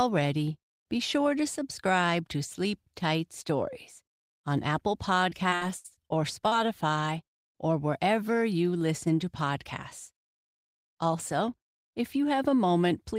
already, be sure to subscribe to Sleep Tight Stories on Apple Podcasts or Spotify or wherever you listen to podcasts. Also, if you have a moment,